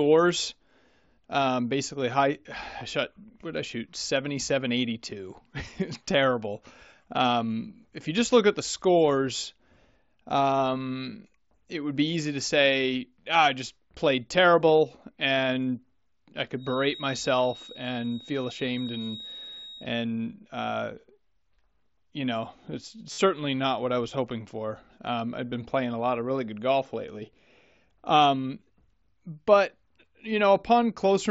scores, um, basically high, I shot what did I shoot 77 82, terrible. Um, if you just look at the scores, um, it would be easy to say ah, I just played terrible, and I could berate myself and feel ashamed and and uh, you know, it's certainly not what I was hoping for. Um, I'd been playing a lot of really good golf lately. Um, but, you know, upon closer